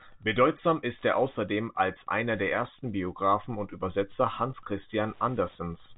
Bedeutsam ist er außerdem als einer der ersten Biographen und Übersetzer Hans Christian Andersens.